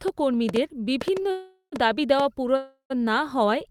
কর্মীদের বিভিন্ন দাবি দাওয়া পূরণ না হওয়ায়